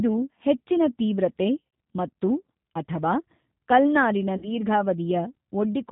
ಇದು ಹೆಚ್ಚಿನ ತೀವ್ರತೆ ಮತ್ತು/ಅಥವಾ ಕಲ್ನಾರಿನ ದೀರ್ಘಾವಧಿಯ